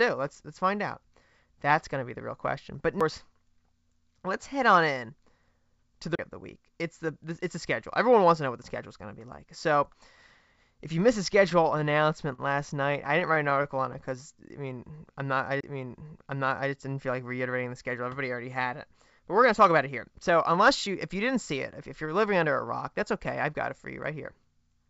do? Let's let's find out. That's gonna be the real question. But course, let's head on in to the of the week. It's the it's the schedule. Everyone wants to know what the schedule is gonna be like. So if you missed the schedule announcement last night, I didn't write an article on it because I mean I'm not I just didn't feel like reiterating the schedule. Everybody already had it, but we're gonna talk about it here. So unless you if you didn't see it, if, if you're living under a rock, that's okay. I've got it for you right here.